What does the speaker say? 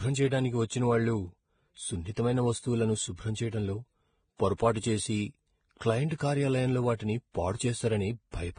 చెయ్యటానికి వచ్చినవాళ్ళు సున్నితమైన వస్తువులను శుభ్రం చేయడంలో పొరపాటు చేసి క్లయింట్ కార్యాలయంలో వాటిని పాడుచేస్తారని